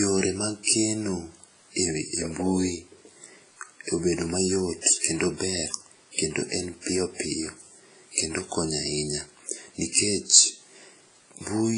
weche mag keno e mbui obedo mayot kendo ber kendo en piyo piyo kendo konyo ahinya nikech mbui